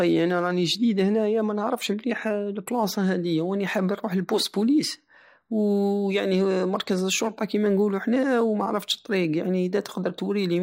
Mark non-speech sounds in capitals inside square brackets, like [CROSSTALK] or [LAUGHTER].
اوخيي انا راني جديد هناية ومنعرفش مليح لبلاصة هدية وراني حاب نروح للبوست بوليس [HESITATION] ويعني مركز الشرطة كيما نقولو حنا ومعرفتش الطريق يعني ادا تقدر توريلي